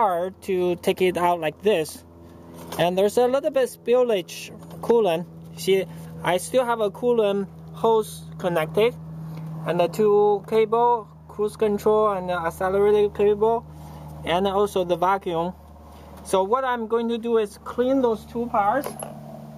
hard to take it out like this. And there's a little bit spillage coolant. See, I still have a coolant hose connected and the two cable, cruise control and the accelerator cable and also the vacuum. So what I'm going to do is clean those two parts.